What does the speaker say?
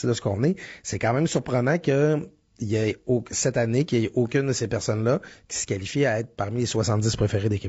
de ce qu'on est. C'est quand même surprenant que y ait, cette année qu'il n'y ait aucune de ces personnes-là qui se qualifie à être parmi les 70 préférés des